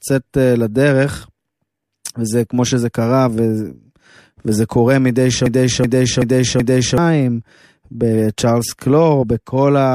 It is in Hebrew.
לצאת לדרך, וזה כמו שזה קרה, וזה, וזה קורה מדי שבוע בירושלים, בצ'ארלס קלור, בכל